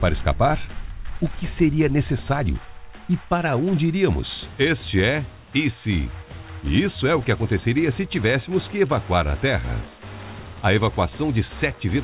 para escapar? O que seria necessário? E para onde iríamos? Este é E se? Isso é o que aconteceria se tivéssemos que evacuar a Terra. A evacuação de 7,7